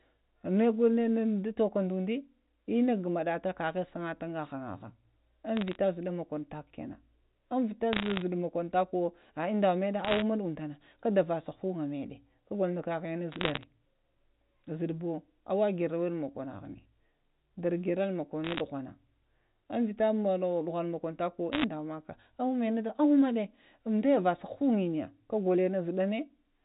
maya golo əe da tuwuka da umdə inna ghnmadato kagha sagata ŋdaghnagha ŋ vita zəduɓa mokonaha kənəŋ ŋ vita zuɗubu mokanahowo takuwo acva unɗə məɗə awunməɗ unduna kada və sa ŋunga məɗa kəgolo ŋdəka ghvaya na zəɗa rə zədubuwo awə gharolo wə ɗo mokonaghənə, ɗərə ghəral mohono ŋga ŋə ɗughunə ŋ vita ɗughunə mokono ta kuwə əɛŋdawa mahuŋə dawuma awuma də və sa huŋanəya kagolo ɓalə mə zəɗarə kagolo